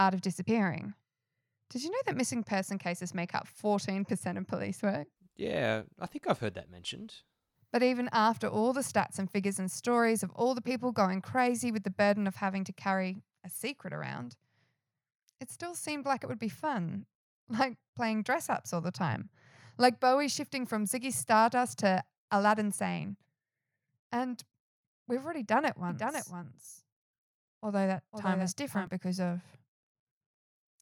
art of disappearing. Did you know that missing person cases make up 14% of police work? Yeah, I think I've heard that mentioned. But even after all the stats and figures and stories of all the people going crazy with the burden of having to carry a secret around, it still seemed like it would be fun, like playing dress ups all the time, like Bowie shifting from Ziggy Stardust to Aladdin Sane. And we've already done it once. Although that time was different because of,